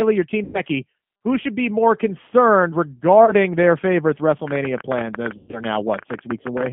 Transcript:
your Team Becky, who should be more concerned regarding their favorites' WrestleMania plans as we are now what six weeks away